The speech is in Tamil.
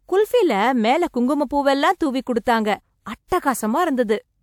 குல்ஃபில மேல குங்குமப்பூவெல்லாம் தூவி கொடுத்தாங்க, அட்டகாசமா இருந்தது.